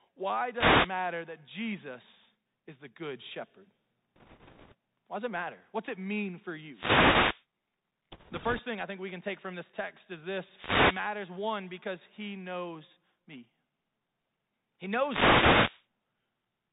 why does it matter that Jesus is the good shepherd? Why does it matter? What's it mean for you? The first thing I think we can take from this text is this it matters, one, because he knows me. He knows me.